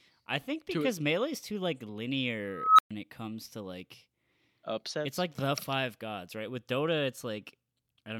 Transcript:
I think because melee is too like linear when it comes to like upsets. It's like the five gods, right? With Dota, it's like I don't